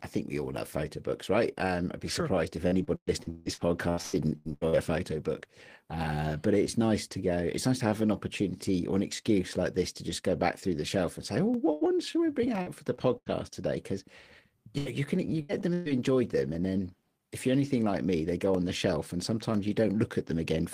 I think we all love photo books, right? Um, I'd be sure. surprised if anybody listening to this podcast didn't enjoy a photo book. Uh, but it's nice to go. It's nice to have an opportunity or an excuse like this to just go back through the shelf and say, "Oh, what ones should we bring out for the podcast today?" Because yeah, you can you get them and you enjoyed them, and then if you're anything like me, they go on the shelf, and sometimes you don't look at them again for